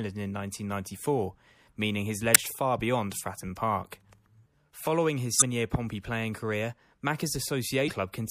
in 1994, meaning his legendary stretched far beyond Fratton Park. Following his seven year Pompey playing career, Macca's association club